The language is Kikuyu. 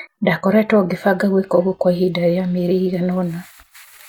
Ndaakoretwo ngĩbanga gwĩka ũguo kwa ihinda rĩa mĩeri ĩigana ũna.